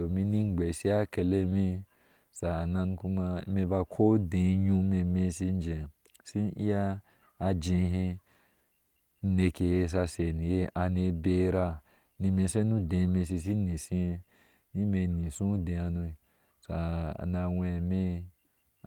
ningbeshiha a keleme sanan kuma me ba koi udeme shin iya jehe uneke ye sha shei niye, ane bera nime shonu udeme, ishin nyihihe, nime shonu udeme ishin nyishihe nime shoniu udeme ishin nyishihe nime nyishihe udehano aŋwɛme